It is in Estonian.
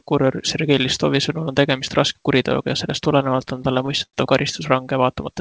Sergei Listovi sõnul on tegemist raske kuriteoga ja sellest tulenevalt on talle mõistetav karistus range, vaatamata